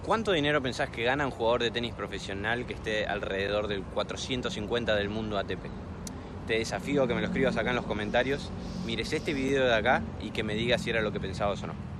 ¿Cuánto dinero pensás que gana un jugador de tenis profesional que esté alrededor del 450 del mundo ATP? Te desafío a que me lo escribas acá en los comentarios, mires este video de acá y que me digas si era lo que pensabas o no.